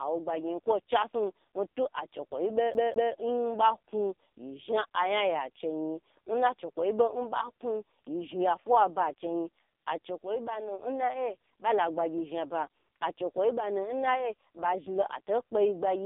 tukwo agye kwo chasun ntuna chuko yi bo nyi sha tukwo ya cheyi nnachokwo yi bo ba ku yi zhi afuwa ba cheyi, acha kwo yi bana bala gbagyi yikwo zhaba, achokwo yi banu ba zhi lo ato kpe ya gbayyi